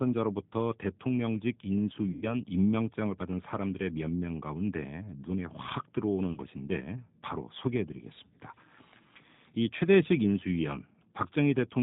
당선자로부터 대통령직 인수위원 임명장을 받은 사람들의 몇 명 가운데 눈에 확 들어오는 것인데 바로 소개해 드리겠습니다. 이 최대식 인수위원 박정희 대통령